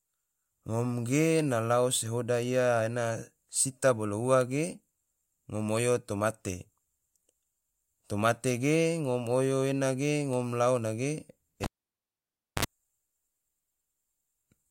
ngom ge na lao se hoda ia ena sita bolo ua ge ngo oyo tomate, tomate ge ngom oyo ena ge ngom lao nage